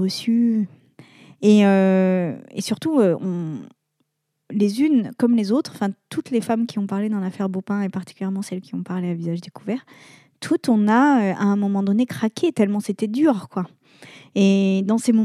reçues. Et, euh, et surtout, euh, les unes comme les autres, enfin toutes les femmes qui ont parlé dans l'affaire Beaupin et particulièrement celles qui ont parlé à visage découvert, toutes on a euh, à un moment donné craqué tellement c'était dur quoi. Et dans ces moments